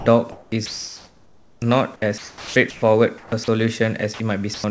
dog is not as straightforward a solution as it might be sounded